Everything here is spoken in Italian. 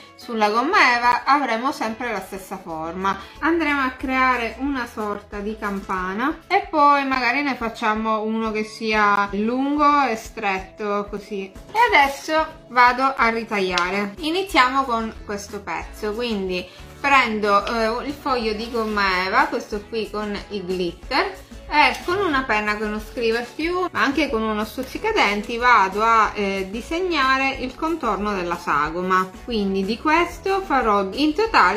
sulla gomma eva avremo sempre la stessa forma andremo a creare una sorta di campana e poi magari ne facciamo uno che sia lungo e stretto così e adesso vado a ritagliare iniziamo con questo pezzo quindi prendo eh, il foglio di gomma eva questo qui con i glitter e eh, con una penna che non scrive più ma anche con uno stuzzicadenti vado a eh, disegnare il contorno della sagoma quindi di questo farò in totale